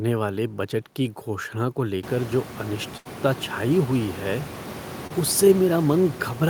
वाले बजट की घोषणा को लेकर जो अनिश्चितता छाई हुई है, उससे मेरा मन घबरा